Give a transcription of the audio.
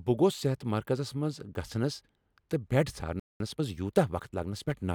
بہٕ گوٚوس صحت مرکزس منٛز گژھنس تہٕ بیڈ ژھارنس منٛز یوتاہ وقت لگنس پٮ۪ٹھ